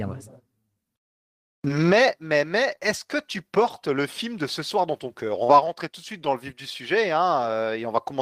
Ouais. Mais, mais, mais, est-ce que tu portes le film de ce soir dans ton cœur On va rentrer tout de suite dans le vif du sujet, hein, euh, et on va commencer